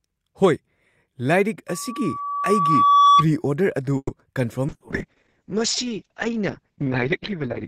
ꯍꯣꯏ! ꯂꯥꯏꯔꯤꯛ ꯑꯁꯤꯒꯤ ꯑꯩꯒꯤ ꯄ꯭ꯔꯤ-ꯑꯣꯔꯗꯔ ꯑꯗꯨ ꯀꯟꯐꯔꯝ ꯇꯧꯔꯦ ꯫ ꯃꯁꯤ ꯑꯩꯅ ꯉꯥꯏꯔꯛꯂꯤꯕ ꯂꯥꯏꯔꯤꯛ